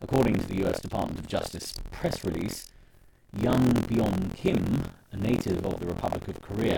According to the US Department of Justice press release, Young Byom Kim, a native of the Republic of Korea